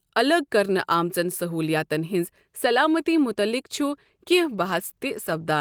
اَلگ کرنہٕ آمژن سٔہولیاتن ہِنٛز سلامتی مُتعلق چُھ کینٛہہ بَحس تہِ سپدان